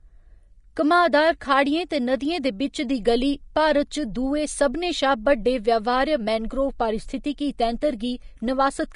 घुमाऽदार खाड़ियें ते नदियें दे बिच्च दी ग'ली भारत च दुए सभनें शा बड्डे व्यवहार्य मैंग्रोव पारिस्थितिकी तैंतर गी निवासत